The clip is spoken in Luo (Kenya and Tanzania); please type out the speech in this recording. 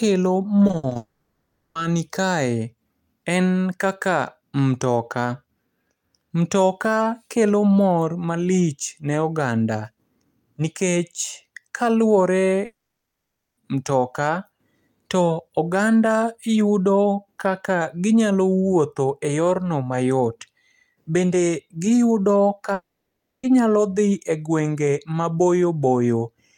makelo mor manikae, en kaka mtoka. Mtoka kelo mor malich ne oganda, nikech kaluore mtoka, to oganda yudo kaka ginyalo wuotho e yorno mayot. Bende giyudo kaka ginyalo dhi e gwenge maboyoboyo